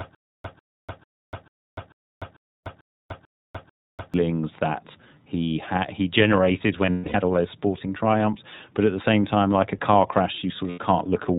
feelings that he had, he generated when he had all those sporting triumphs. But at the same time, like a car crash, you sort can't look